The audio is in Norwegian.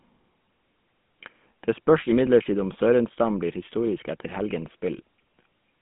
Det spørs imidlertid om Sörenstam blir historisk etter helgens spill.